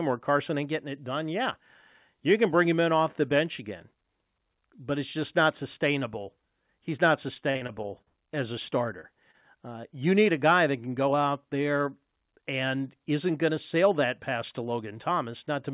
where Carson ain't getting it done, yeah, you can bring him in off the bench again. But it's just not sustainable. He's not sustainable as a starter. Uh, you need a guy that can go out there and isn't going to sail that pass to Logan Thomas, not to